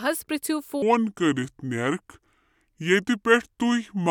پرٛژھِو phone كرِتھ نیرخ ییتہِ پٮ۪ٹھٕ تُہۍ